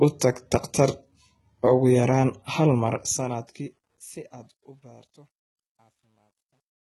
U tag dhakhtar ugu yaraan hal mar sannadkii si aad u baaro caafimaad.